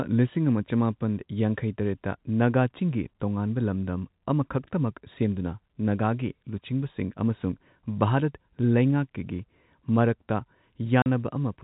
ꯂꯤꯁꯤꯡ ꯑꯃ ꯆꯃꯥꯄꯟ ꯌꯥꯡꯈꯩ ꯇꯔꯦꯠꯇ, ꯅꯥꯒꯥ ꯆꯤꯡꯒꯤ ꯇꯣꯉꯥꯟꯕ ꯂꯝꯗꯝ ꯑꯃꯈꯛꯇꯃꯛ ꯁꯦꯝꯗꯨꯅ ꯅꯥꯒꯥꯒꯤ ꯂꯨꯆꯤꯡꯕꯁꯤꯡ ꯑꯃꯁꯨꯡ ꯚꯥꯔꯠ ꯂꯩꯉꯥꯛꯀꯒꯤ ꯃꯔꯛꯇ ꯌꯥꯅꯕ ꯑꯃ